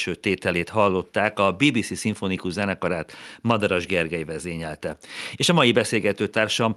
tételét hallották, a BBC szimfonikus zenekarát Madaras Gergely vezényelte. És a mai beszélgető társam